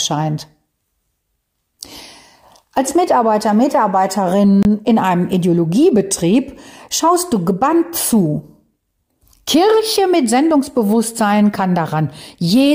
erscheint. Als Mitarbeiter, Mitarbeiterin in einem Ideologiebetrieb schaust du gebannt zu. Kirche mit Sendungsbewusstsein kann daran jede